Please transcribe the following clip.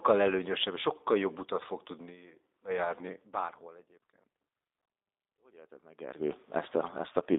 előnyösebb, sokkal jobb utat fog tudni bejárni bárhol egyébként. Hogy élted meg, Gergő, ezt a, ezt a